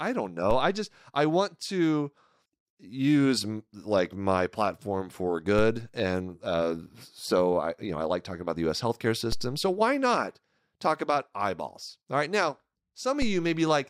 I don't know. I just I want to use like my platform for good and uh, so i you know i like talking about the us healthcare system so why not talk about eyeballs all right now some of you may be like